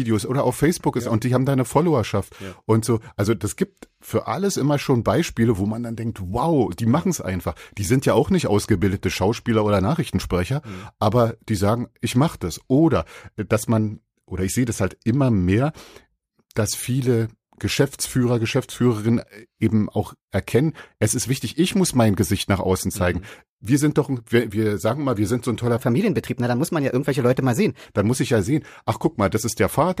oder auf Facebook ist ja. und die haben da eine Followerschaft ja. und so. Also das gibt für alles immer schon Beispiele, wo man dann denkt, wow, die machen es einfach. Die sind ja auch nicht ausgebildete Schauspieler oder Nachrichtensprecher, mhm. aber die sagen, ich mache das. Oder äh, dass man, oder ich sehe das halt immer mehr, dass viele Geschäftsführer, Geschäftsführerinnen äh, eben auch erkennen, es ist wichtig, ich muss mein Gesicht nach außen zeigen. Mhm. Wir sind doch, wir, wir sagen mal, wir sind so ein toller Familienbetrieb, na, dann muss man ja irgendwelche Leute mal sehen. Dann muss ich ja sehen, ach guck mal, das ist der Vater